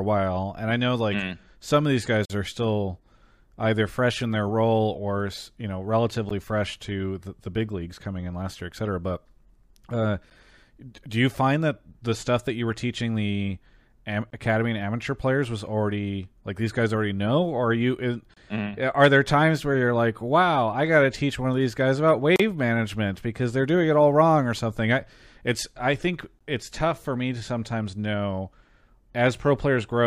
a while, and I know like mm. some of these guys are still either fresh in their role or you know relatively fresh to the, the big leagues coming in last year, etc. But uh, do you find that the stuff that you were teaching the am- academy and amateur players was already like these guys already know or are you in, mm. are there times where you're like wow i got to teach one of these guys about wave management because they're doing it all wrong or something i it's i think it's tough for me to sometimes know as pro players